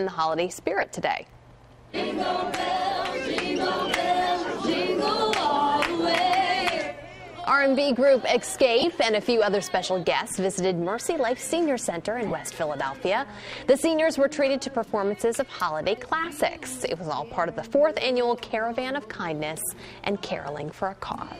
the holiday spirit today. R&B group Xscape and a few other special guests visited Mercy Life Senior Center in West Philadelphia. The seniors were treated to performances of holiday classics. It was all part of the fourth annual Caravan of Kindness and Caroling for a Cause.